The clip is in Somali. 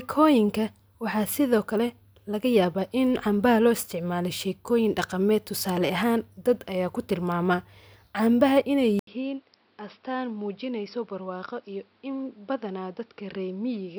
sheekoyinka waxa sidokale lagayaba in cambaha loo isticmaalo shekoyin dhaqameed tusale ahan dad aya kutilmaama cambaha inay yihin astaan mujineyso barwaaqo iyo in badana dadka rer miyiga